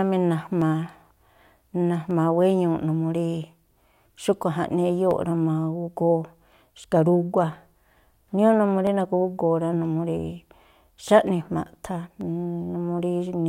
rámí, najmaa, najmaa wéñuuꞌ numuu rí xúꞌkhui̱ jaꞌnii eyóo̱ꞌ rá, ma̱gu̱góó xkarugua. Ñúúꞌ numuu rí nagúgoo rá, numuu rí xáꞌni jma̱ꞌtha, numuu rí